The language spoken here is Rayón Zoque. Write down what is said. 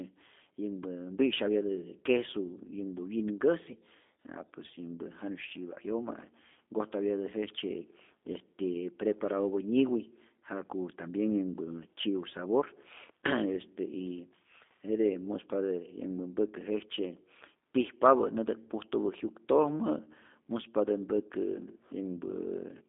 yänhpa mpi'syapyatä kesu yänhpä wyinkäsi ah pues yänhpä janu'sy tzyipa 'yoma', nkojtapyatä jejtzye este prepaopä nyiwi ja'ku tambien yänhpä tzyi'u sabor, este y jete muspatä yanhpä mpäkä jejtzye pijpapä näntä'k pujtupä jyuktojmä, muspatä mpäkä yänhpäää